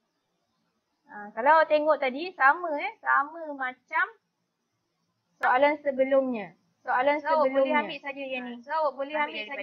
Ah, kalau tengok tadi sama eh sama macam soalan sebelumnya. Ha, so awak boleh ambil saja yang ni. Ambil daripada